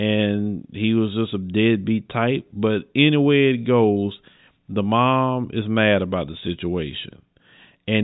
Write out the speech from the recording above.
and he was just a deadbeat type. But anyway it goes, the mom is mad about the situation. And